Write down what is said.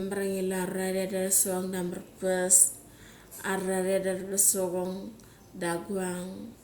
mamar ia ngilu ia arura are da arava sochong da amar ves, da arura sochong da aguang.